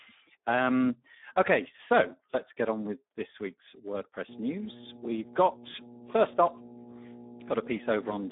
Um, okay, so let's get on with this week's WordPress news. We've got, first up, got a piece over on